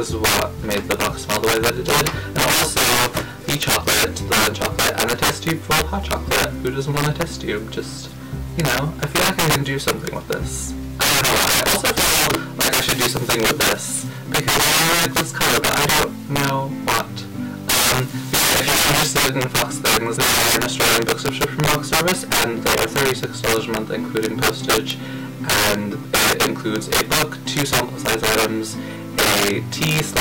this is what made the box smell the way that it did. And also, the chocolate, the Lindt chocolate, and the test tube full of hot chocolate. Who doesn't want a test tube? Just, you know, I feel like I can do something with this. I don't know why. I also feel like I should do something with this, because I really like this color, but I don't know what. Um, but yeah, if you're interested in Fox Things, they are an Australian book subscription box service, and they are $36 a month, including postage, and it includes a book, two sample size items, a tea